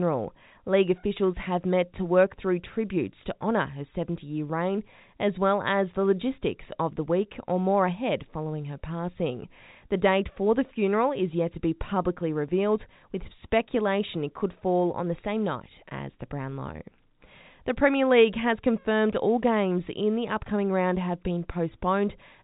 funeral. League officials have met to work through tributes to honour her 70 year reign, as well as the logistics of the week or more ahead following her passing. The date for the funeral is yet to be publicly revealed, with speculation it could fall on the same night as the Brownlow. The Premier League has confirmed all games in the upcoming round have been postponed